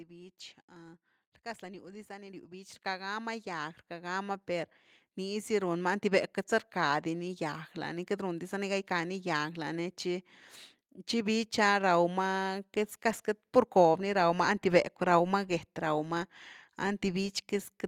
bich casi langyw diza ni ryw bich, rcka gama gyag rcka gama, per niizy runma, einty becw queity za rcka di ni gyag, lani queity run di za ni gan gicka ni gyag lani tchi-thci bich ah rawma casi-casi pur cob ni raw ma enty becw raw ma get raw ma, einty bich casi